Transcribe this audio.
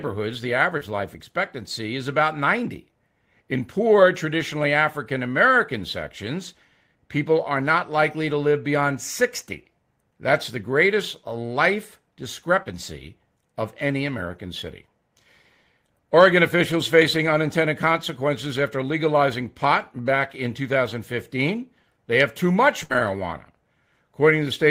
neighborhoods, the average life expectancy is about 90. In poor, traditionally African American sections, people are not likely to live beyond 60. That's the greatest life discrepancy of any American city. Oregon officials facing unintended consequences after legalizing pot back in 2015. They have too much marijuana. According to the state's